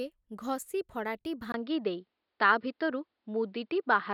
ଘଷି ଫଡ଼ାଟି ଭାଙ୍ଗି ଦେଇ ତା' ଭିତରୁ ମୁଦିଟି ବାହାର